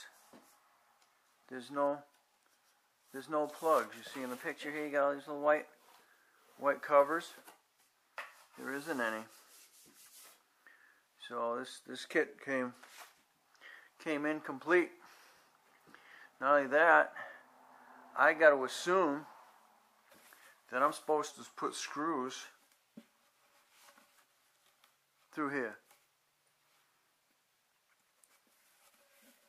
There's no there's no plugs. You see in the picture here, you got all these little white white covers. There isn't any. So this this kit came came incomplete. Not only that, I got to assume that I'm supposed to put screws through here.